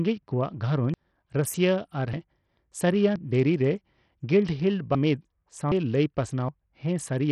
ᱨᱮᱜᱮᱡ ᱠᱚᱣᱟᱜ ᱜᱷᱟᱨᱚᱡᱽ ᱨᱟᱹᱥᱭᱟᱹ ᱟᱨ ᱦᱮᱸ ᱥᱟᱹᱨᱤᱭᱟᱱ ᱰᱮᱨᱤ ᱨᱮ ᱜᱤᱞᱰᱦᱤᱞ ᱢᱤᱫ ᱥᱟᱣᱛᱮᱞᱟᱹᱭ ᱯᱟᱥᱱᱟᱣ ᱦᱮᱸᱼᱥᱟᱨᱤᱭᱟᱱ